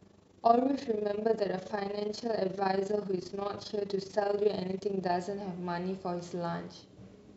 always remember that a financial advisor who is not share to sell you anything doesn't have money for his lunch